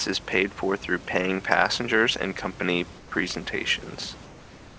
is paid for through paying passengers and company presentations.